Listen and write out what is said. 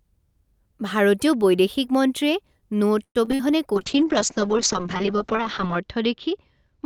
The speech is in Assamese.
ভাৰতীয় বৈদেশিক মন্ত্ৰীয়ে নোট অবিহনে কঠিন প্ৰশ্নবোৰ চম্ভালিব পৰা সামৰ্থ্য দেখি